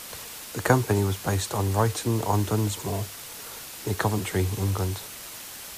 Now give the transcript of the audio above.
The company was based in Ryton-on-Dunsmore, near Coventry, England.